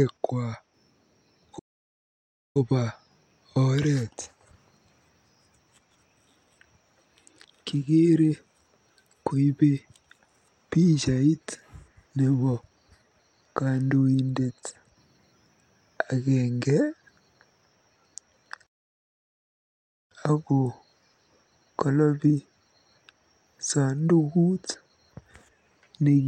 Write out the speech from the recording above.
koba oret. Kikeere koibe pichait nebo kandoindet agenge ako kolobi sandukut